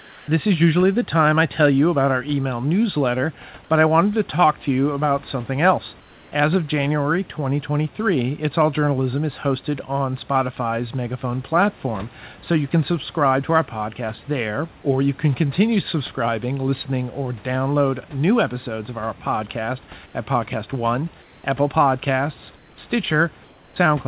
this is usually the time I tell you about our email newsletter, but I wanted to talk to you about something else. As of January 2023, It's All Journalism is hosted on Spotify's Megaphone platform, so you can subscribe to our podcast there, or you can continue subscribing, listening, or download new episodes of our podcast at Podcast One, Apple Podcasts, Stitcher, SoundCloud,